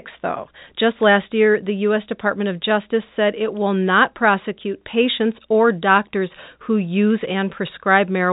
though. Just last year, the US Department of Justice said it will not prosecute patients or doctors who use and prescribe